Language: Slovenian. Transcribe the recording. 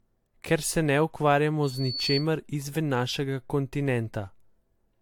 Ker se ne ukvarjamo z ničemer izven našega kontinenta.